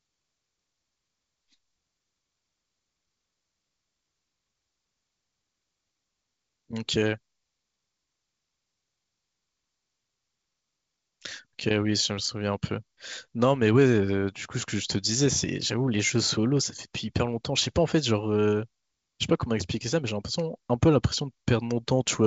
Ok. Ok, oui, je me souviens un peu. Non, mais ouais, euh, du coup, ce que je te disais, c'est, j'avoue, les jeux solo, ça fait depuis hyper longtemps. Je sais pas, en fait, genre, euh, Je sais pas comment expliquer ça, mais j'ai l'impression, un peu l'impression de perdre mon temps, tu vois,